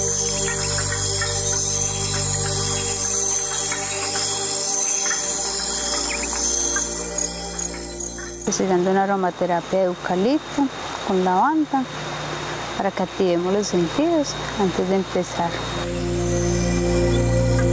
Estoy dando una aromaterapia de eucalipto con lavanda para que activemos los sentidos antes de empezar.